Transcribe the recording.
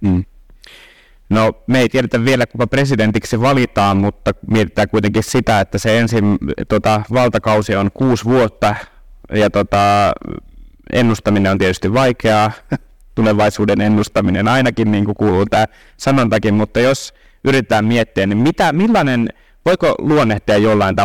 Mm. No me ei tiedetä vielä, kuka presidentiksi valitaan, mutta mietitään kuitenkin sitä, että se ensin tota, valtakausi on kuusi vuotta ja tota, ennustaminen on tietysti vaikeaa, tulevaisuuden ennustaminen ainakin niin kuin kuuluu tämä sanontakin, mutta jos yritetään miettiä, niin mitä, millainen Voiko luonnehtia jollain